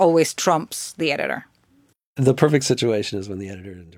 always trumps the editor. The perfect situation is when the editor and